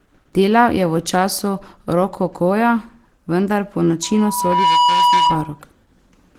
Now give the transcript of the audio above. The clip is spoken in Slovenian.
Delal je v času rokokoja, vendar po načinu sodi v pozni barok.